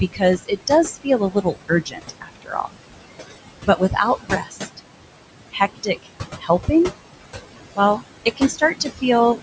because it does feel a little urgent after all. But without rest, hectic helping, well, it can start to feel